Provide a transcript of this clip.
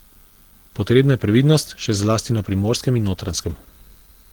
Potrebna je previdnost, še zlasti na Primorskem in Notranjskem.